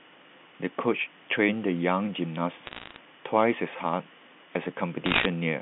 the coach trained the young gymnast twice as hard as the competition neared